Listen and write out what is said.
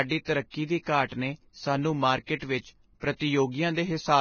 ਤਰੱਕੀ ਦੀ ਘਾਟ ਨੇ ਸਾਨੂੰ ਮਾਰਕੀਟ ਵਿੱਚ ਪ੍ਰਤੀਯੋਗੀਆਂ ਦੇ ਹਿਸਾਬ